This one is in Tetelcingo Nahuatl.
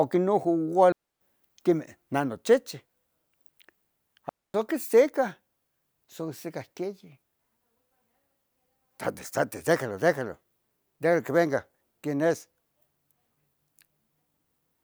aquinoh oualah, quemeh nah nochichi so quitztica, so quitztica, so quitzticah queyeh, estate, estate dejalo, dejo, dejalo que venga quien es.